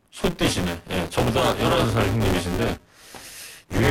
소띠시네. 예, 저보다 11살 형님이신데 뉴욕